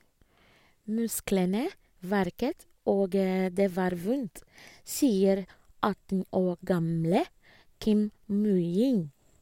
Musklene verket og det var vondt, sier 18 år gamle Kim Myung-jin.